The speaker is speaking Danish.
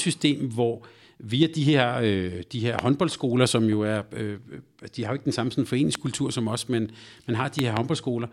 talentsystem, hvor via de her, øh, de her håndboldskoler, som jo er, øh, øh de har jo ikke den samme sådan foreningskultur som os, men man har de her håndboldskoler,